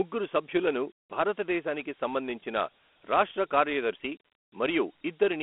ముగ్గురు సభ్యులను భారతదేశానికి సంబంధించిన రాష్ట్ర కార్యదర్శి మరియు ఇద్దరిని